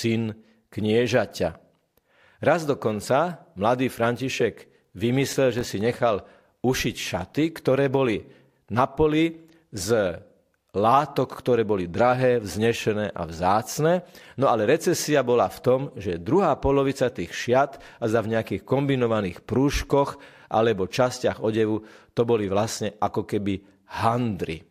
syn kniežaťa. Raz dokonca mladý František vymyslel, že si nechal ušiť šaty, ktoré boli na poli z látok, ktoré boli drahé, vznešené a vzácne. No ale recesia bola v tom, že druhá polovica tých šiat a za v nejakých kombinovaných prúškoch alebo častiach odevu, to boli vlastne ako keby handry.